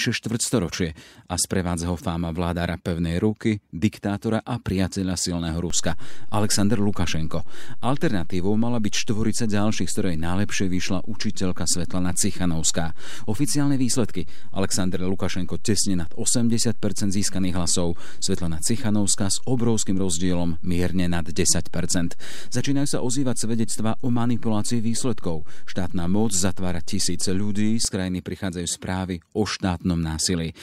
štvrtstoročie. A sprevádza ho fáma vládara pevnej ruky, diktátora a priateľa silného Ruska, Aleksandr Lukašenko. Alternatívou mala byť štvorica ďalších, z ktorej najlepšie vyšla učiteľka Svetlana Cichanovská. Oficiálne výsledky. Aleksandr Lukašenko tesne nad 80% získaných hlasov, Svetlana Cichanovská s obrovským rozdielom rozdielom mierne nad 10 Začínajú sa ozývať svedectva o manipulácii výsledkov. Štátna moc zatvára tisíce ľudí, z krajiny prichádzajú správy o štátnom násilí.